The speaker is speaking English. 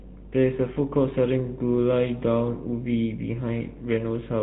there is a food court selling Gulai Daun Ubi behind Reno's